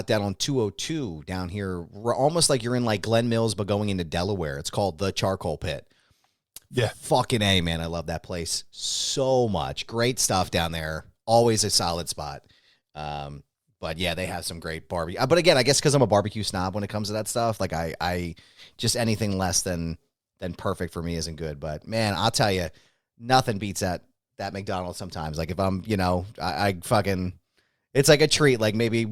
down on 202 down here, where almost like you're in like Glen Mills, but going into Delaware. It's called the Charcoal Pit. Yeah. Fucking A, man. I love that place so much. Great stuff down there. Always a solid spot. Um, but yeah, they have some great barbecue. Uh, but again, I guess because I'm a barbecue snob when it comes to that stuff, like I, I just anything less than than perfect for me isn't good. But man, I'll tell you, nothing beats that that McDonald's sometimes. Like if I'm, you know, I, I fucking it's like a treat. Like maybe